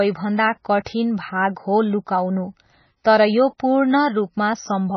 सबैभन्दा कठिन भाग हो लुकाउनु, तर यो पूर्ण रूपमा सम्भव